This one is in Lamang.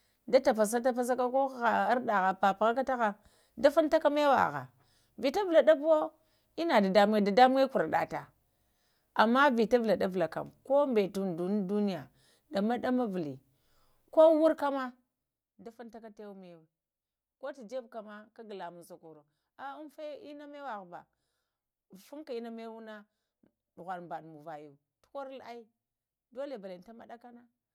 da tapasa-tapasaka arɗaha pəpuhaka, da funtaka məwaha vita valaɗabuwo inna dadamuŋwo, dadamuwo kwaraɗata vita vulaɗavula kam ko ɓəta ondəŋ ŋduniya ɗama-ɗama vulə, ko wurka ma da funtaka təwe məwu ko tu jebuka ma kaga lamuŋm sakoro əl unfa ina məwane na fuŋka ina mawahana, ɗuhan baɗa muŋvayo tu korol əu dola ɓatantanema ɗakana